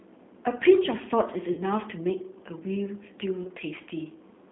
a pinch of salt is enough to make a veal stew tasty